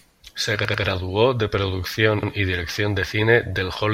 Se graduó de Producción y Dirección de Cine del Hollywood